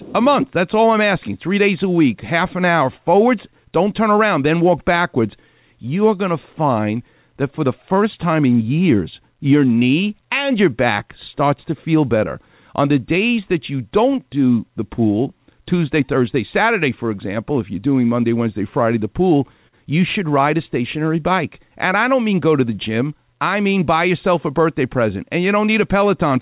a month, that's all I'm asking, three days a week, half an hour forwards, don't turn around, then walk backwards, you are going to find that for the first time in years, your knee and your back starts to feel better. On the days that you don't do the pool, Tuesday, Thursday, Saturday, for example, if you're doing Monday, Wednesday, Friday, the pool, you should ride a stationary bike. And I don't mean go to the gym, I mean buy yourself a birthday present. And you don't need a Peloton